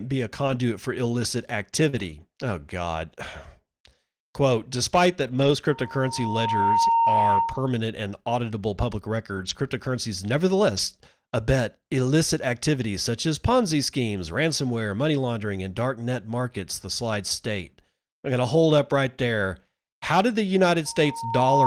be a conduit for illicit activity. Oh, God. Quote, despite that most cryptocurrency ledgers are permanent and auditable public records, cryptocurrencies nevertheless abet illicit activities such as Ponzi schemes, ransomware, money laundering, and dark net markets, the slide state. I'm going to hold up right there. How did the United States dollar and